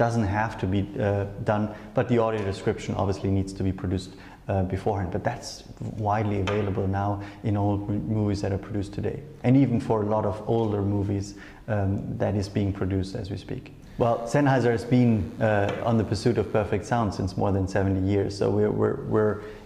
doesn't have to be done, but the audio description obviously needs to be produced uh, beforehand. But that's widely available now in all movies that are produced today, and even for a lot of older movies um, that is being produced as we speak. Well, Sennheiser has been uh, on the pursuit of perfect sound since more than 70 years, so we're, we're, we're